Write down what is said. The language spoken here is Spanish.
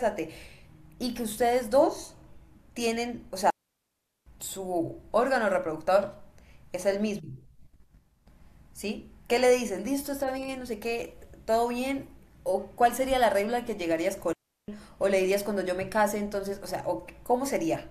cásate. Y que ustedes dos tienen, o sea, su órgano reproductor es el mismo, ¿sí? ¿Qué le dices? Listo, está bien, no sé qué, todo bien. ¿O cuál sería la regla que llegarías con ¿O le dirías cuando yo me case, entonces, o sea, o cómo sería?